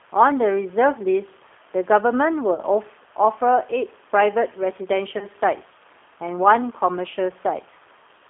on the reserve list the government will offer eight private residential sites and one commercial site